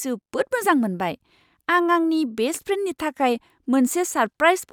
जोबोद मोजां मोनबाय! आं आंनि बेस्ट फ्रेन्डनि थाखाय मोनसे सारप्राइज